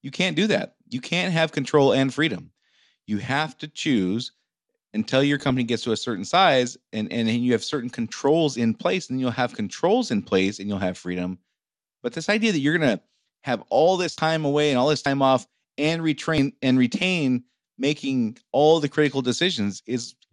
you can't do that. You can't have control and freedom. You have to choose until your company gets to a certain size and, and, and you have certain controls in place, and you'll have controls in place and you'll have freedom. But this idea that you're going to have all this time away and all this time off and retrain and retain making all the critical decisions is